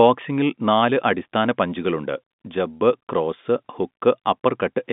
ബോക്സിംഗിൽ നാല് അടിസ്ഥാന പഞ്ചുകളുണ്ട്, ജബ്, ക്രോസ്, ഹുക്ക്, അപ്പർകട്ട്